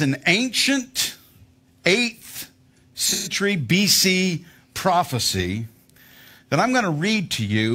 an ancient 8th century BC prophecy that I'm going to read to you